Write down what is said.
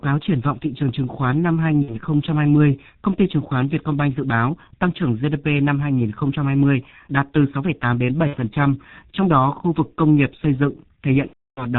cáo triển vọng thị trường chứng khoán năm 2020, công ty chứng khoán Vietcombank dự báo tăng trưởng GDP năm 2020 đạt từ 6,8 đến 7%, trong đó khu vực công nghiệp xây dựng thể hiện đầu